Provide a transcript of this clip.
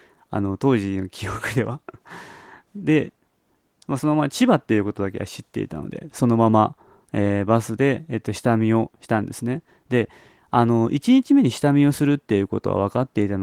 あの、当時の記憶では で、まあ、そのまま千葉っていうことだけは知っていたので、そのまま、えー、バスで、えっと、下見をしたんですね。で、あの1日目に下見をするっていうことは分かっていた